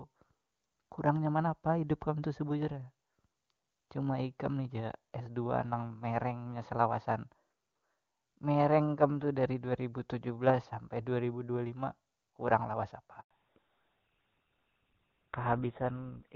kurang nyaman apa hidup kam tu sebujurnya cuma ikam ni s dua nang merengnya selawasan mereng kam tu dari dua ribu tujuh belas sampai dua ribu dua lima kurang lawas apa kahabisan